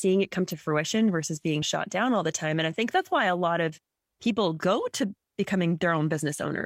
seeing it come to fruition versus being shot down all the time. And I think that's why a lot of people go to becoming their own business owners.